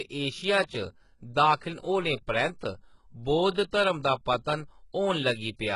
Asia च दाखल होने परैंत्त बौद्ध धर्म दा पतन होन लगी पेआ